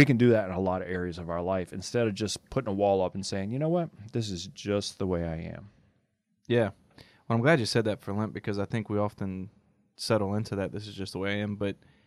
can do that in a lot of areas of our life instead of just putting a wall up and saying, "You know what? This is just the way I am." Yeah. Well, I'm glad you said that for Lent because I think we often settle into that. This is just the way I am. But